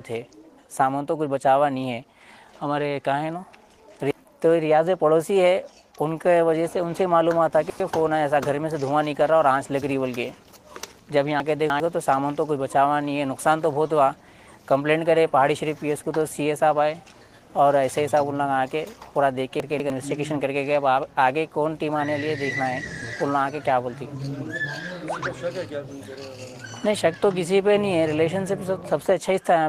थे सामान तो कुछ बचा हुआ नहीं है हमारे कहाँ है ना तो रियाज पड़ोसी है उनके वजह से उनसे मालूम आता कि फ़ोन ऐसा घर में से धुआं नहीं कर रहा और आँच लग रही बोल के जब यहाँ आके देखो तो सामान तो कुछ बचा हुआ नहीं है नुकसान तो बहुत हुआ कंप्लेंट करे पहाड़ी शरीफ पी को तो सी साहब आए और ऐसे ही साहब उन लोग आके पूरा देख के करके इन्वेस्टिगेशन करके गए अब आगे कौन टीम आने लिए देखना है स्कूल आके क्या बोलती नहीं शक तो किसी पे नहीं है रिलेशनशिप सबसे अच्छा ही था यहाँ